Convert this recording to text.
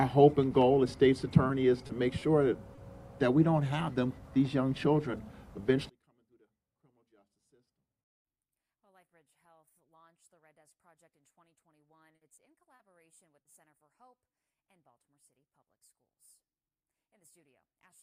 hope and goal as state's attorney is to make sure that that we don't have them, these young children, eventually coming through the criminal justice system. Well, LifeBridge Health launched the Red Desk Project in 2021. It's in collaboration with the Center for Hope and Baltimore City Public Schools. In the studio, Ashley